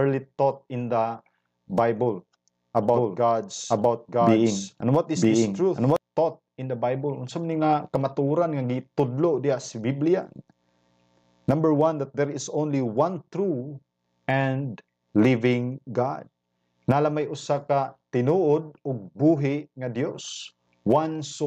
clearly taught in the Bible about God's being. And what is this truth taught in the Bible? Unsa nga kamaturan nga gitudlo diha sa Biblia? Number one, that there is only one true and living God. Nalamay usaka. tinuod og buhi nga Dios, one